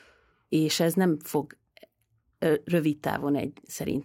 És ez nem fog rövid távon egy, szerintem